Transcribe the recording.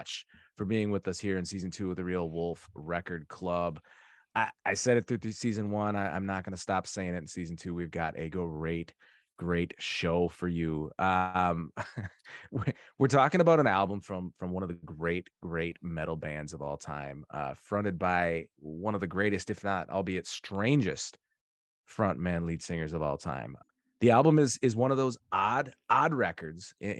much for being with us here in season two of the Real Wolf Record Club. I, I said it through, season one. I, am not going to stop saying it in season two. We've got a great, great show for you. Um, we're talking about an album from from one of the great, great metal bands of all time, uh, fronted by one of the greatest, if not albeit strangest, frontman lead singers of all time the album is is one of those odd odd records in,